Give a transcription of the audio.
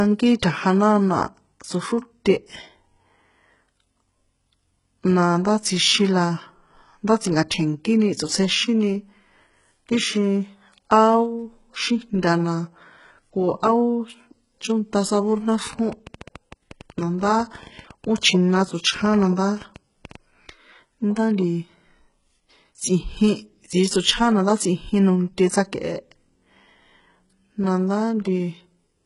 Tsꞌinakankí tjaja nána tsoxróte, nandá tsjixin la ndă tsi̱nka̱tjiènkini tsotsjexini kixin á ó xíjnta na, ko a ó chónta sabor náxrjón nandá ó chjina tsochján nandá, ndá tiii, tsꞌijin tsjixin tsochján nandá tsꞌijin note tsjakꞌe, nandá ntii